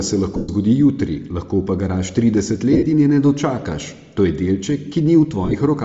se lahko zgodi jutri, lahko pa garaš trideset let in je ne dočakaš, to je delček, ki ni v tvojih